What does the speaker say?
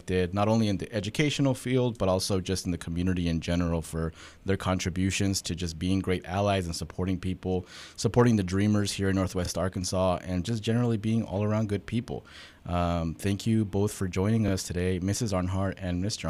not only in the educational field, but also just in the community in general for their contributions to just being great allies and supporting people, supporting the dreamers here in Northwest Arkansas, and just generally being all around good people. Um, thank you both for joining us today, Mrs. Arnhart and Mr.